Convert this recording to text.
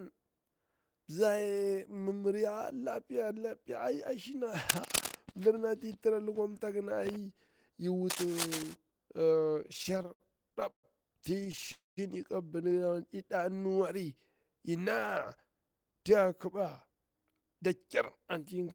bza mimmiri ey lafu ya lapiya ai ashina mdiana ti i tra lukwa mtakun ai i wuti shar tab ti i shini ka bindiga amma ina, anti iɗa nuwari amma ina ti ya ƙiɓe da kyar anti i